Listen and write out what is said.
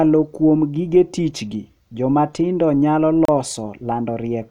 kuom gige tich gi, joma tindo nyalo loso, lando rieko,